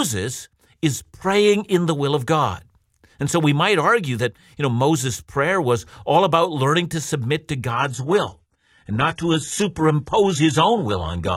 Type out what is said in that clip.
Moses is praying in the will of God. And so we might argue that, you know, Moses' prayer was all about learning to submit to God's will and not to superimpose his own will on God.